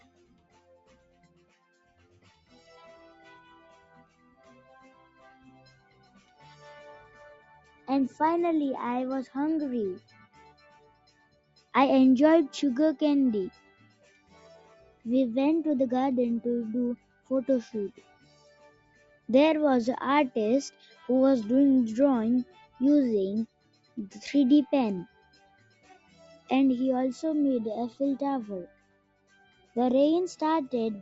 And finally, I was hungry. I enjoyed sugar candy. We went to the garden to do photo shoot. There was an artist who was doing drawing using the 3D pen. And he also made a Eiffel Tower. The rain started